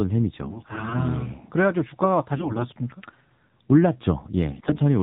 셈이죠. 아, 예. 그래가지고 주가가 다시 올랐습니까? 올랐죠. 예. 천천히